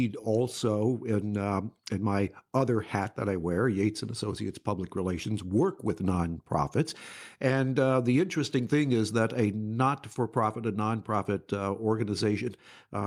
also, in um, in my other hat that I wear, Yates and Associates Public Relations, work with nonprofits. And uh, the interesting thing is that a not-for-profit, a nonprofit uh, organization, uh,